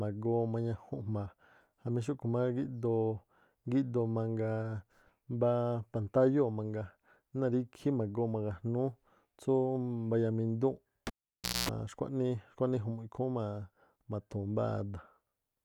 ma̱goo mañajunꞌ jma̱a jamí xúꞌkhu̱ má gíꞌdoo- gídoo- mangaa mbá pantayóo̱ mangaa náa̱ rí ikhí magoo ma̱gajnúú tsú mbayamindúu̱nꞌ. Aaan xkua̱ꞌnii ju̱mu̱ꞌ ikhúún ma̱thu̱u̱n mbáá ada̱.